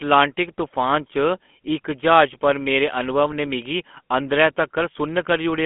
Atlantic तफानै च इक ज्हाजै पर मेरे अनुभव ने मिगी अंदरै तक्कर सुन्न करी